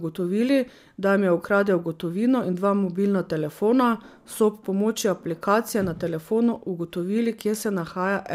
ugotovili, da jim je ukradel gotovino in dva mobilna telefona, so ob pomoči aplikacije na telefonu ugotovili, kje se nahaja